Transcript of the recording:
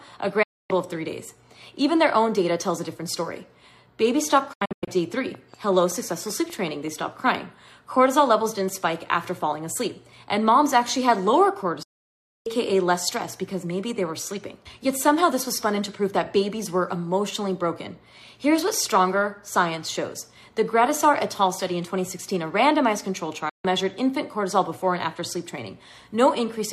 a grand total of three days. Even their own data tells a different story. Babies stopped crying by day three hello, successful sleep training, they stopped crying. Cortisol levels didn't spike after falling asleep. And moms actually had lower cortisol aka less stress because maybe they were sleeping. Yet somehow this was spun into proof that babies were emotionally broken. Here's what stronger science shows. The Gradisar et al. study in 2016, a randomized control trial, measured infant cortisol before and after sleep training. No increase